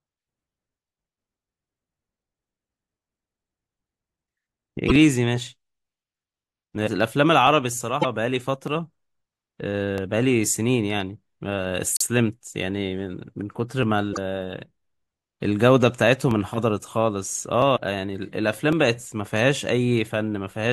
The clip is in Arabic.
إنجليزي ماشي آه، الأفلام العربي الصراحة بقالي فترة آه، بقالي سنين يعني آه، استسلمت يعني من من كتر ما ال- الجودة بتاعتهم انحدرت خالص اه يعني ال- الافلام بقت ما فيهاش اي فن ما